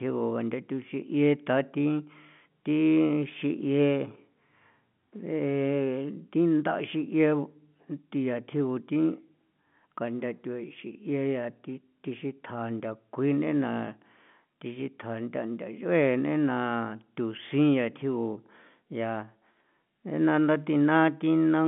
tjigu ntha thixii'en ta thi thi xi'iie thi ndaxin iee thi yaa tjigu thi kanthatho xijie yaa thi xithjao nthakui nena thi xithjayan ntha ntha nch'uen nei na thusin yaa tjigu yaa nanda thi naa thi